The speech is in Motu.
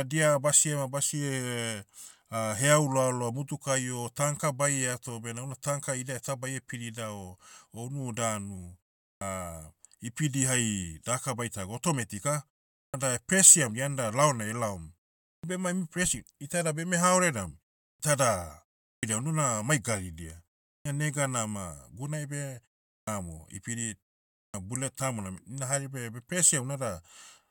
dia basio- basie, heau loaloa motukai o tanka baieato bena ona tanka idia ta baie pidida o, o unu danu, ipidi hai, dahaka baita gwa automatic ah. Unada presiam ianda laonai elaom. bemaim ipresi, itada beme haoredam, itada, oidam unu na mai garidia. Ina nega nama, gunai beh, namo. Ipidi, na bullet tamona meh. Ina hari beh bepresiam unada,